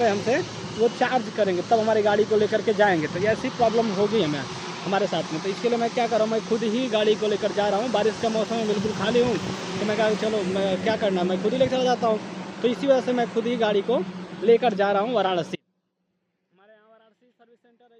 रुपये हमसे वो चार्ज करेंगे तब हमारी गाड़ी को लेकर के जाएंगे तो ऐसी प्रॉब्लम होगी हमें हमारे साथ में तो इसके लिए मैं क्या कर रहा हूँ मैं खुद ही गाड़ी को लेकर जा रहा हूँ बारिश का मौसम है बिल्कुल खाली हूँ तो मैं कहा चलो मैं क्या करना मैं खुद ही लेकर चला जाता हूँ तो इसी वजह से मैं खुद ही गाड़ी को लेकर जा रहा हूँ वाराणसी